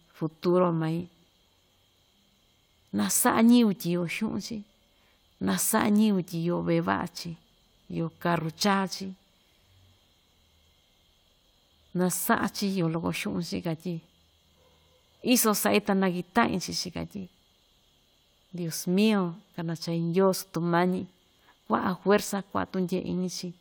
futuro mai nasaꞌa ñiyɨvɨ tyi iyo xuꞌun‑chi nasaꞌa ñiyɨvɨ iyo veꞌe vaꞌa‑chi iyo karu chaa‑chi, nasaꞌa‑chi tyi iyo loko xuꞌun‑chi katyi iso saꞌi ta nakitaꞌin chii‑chi katyi, dios mio kanachaai ndyoo sutumani kuaꞌa fuerza kuaꞌa tundye iñi chii,